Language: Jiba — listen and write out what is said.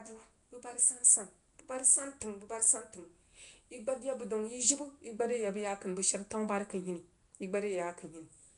buh bubari san-asan bubari santang bubari santəng yi gbad ya bəg daun yi jibə ya yag bəg yakənu bəg shar tanu babau a kihini